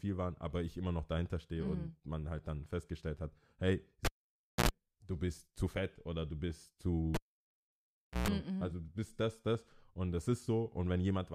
viel waren, aber ich immer noch dahinter stehe mhm. und man halt dann festgestellt hat, hey, sehe du bist zu fett oder du bist zu Ahnung. Mm -mm. Also du bist das, das und das ist so. Und wenn jemand